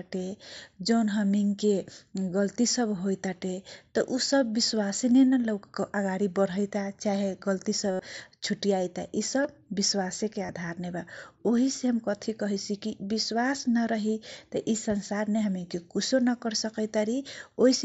जन हमिङके गल्ती सब होइताते उ सब विश्वास मे अगाडि बरैता चाहे छुट्टी आइता यी सब विश्वास के आधार मे वही से हम कथी कहैसिकी विश्वास नरहे यी संसार मे कुछुना कर सकैता ओही से